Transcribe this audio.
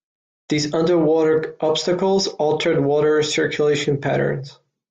These underwater obstacles, altered water circulation patterns.